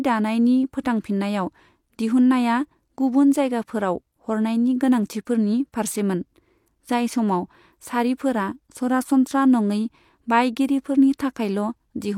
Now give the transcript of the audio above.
दानायनि फोथांफिन्नायाव, दिहुन्नाया गुबुन जायगाफोराव हरनायनि गोनांथिफोरनि फारसेमोन, जाय समाव साड़िफोरा सरासनस्रा नङै बायगिरिफोरनि थाखायल' दिहुन